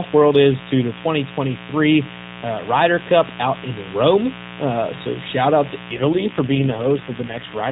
world is, to the 2023 uh, Ryder Cup out in Rome. Uh, so, shout out to Italy for being the host of the next Ryder